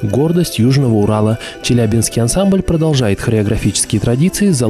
Гордость Южного Урала. Челябинский ансамбль продолжает хореографические традиции,